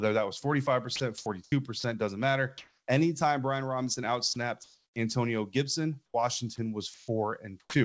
whether that was 45%, 42%, doesn't matter. Anytime Brian Robinson outsnapped Antonio Gibson, Washington was four and two.